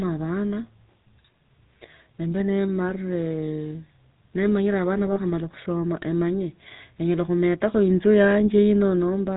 abana embe nemarire nemanyire abona bamarire khusoma emanye enyala khumatakho enzy yanje ino nomba